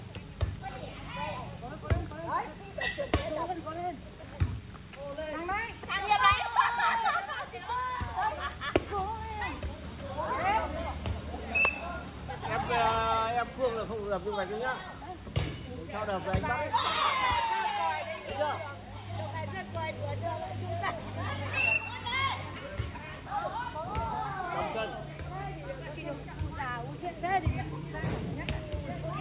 ờ, em phương là không đập như vậy nhá sao đập là anh bắt khi được thế thì Hãy subscribe cho kênh Ghiền Mì Gõ Để không